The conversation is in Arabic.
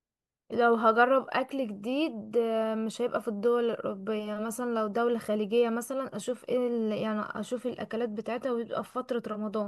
لو هجرب اكل جديد آه، مش هيبقى في الدول الاوروبيه مثلا لو دوله خليجيه مثلا اشوف ايه ال... يعني اشوف الاكلات بتاعتها ويبقى في فتره رمضان